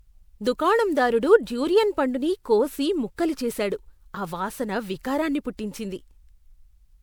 దుకాణందారుడు durian పండుని కోసి ముక్కలు చేసాడు, ఆ వాసన వికారాన్ని పుట్టించింది.